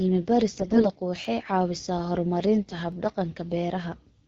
Cilmi-baarista dalaggu waxay caawisaa horumarinta hab-dhaqanka beeraha.